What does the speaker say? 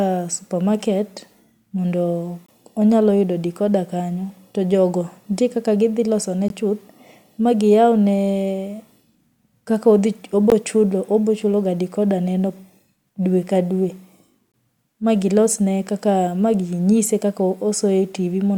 supermarket mondo onyaloyudo decorder kanyo, to jogo nitie kaka gidhiloso ne chuth ma giyawne kaka odhich obochulo obochulkoga decorderneno dwe ka dwe, ma gilosne kaka ma ginyise kaka osoyo e TV mondo